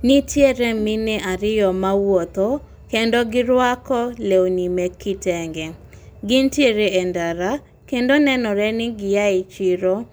Nitiere mine ariyo mawuotho, kendo girwako lewni mek kitenge. Gintiere e ndara kendo nenore ni giyae, chiro